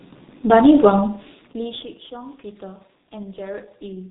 Bani Buang Lee Shih Shiong Peter and Gerard Ee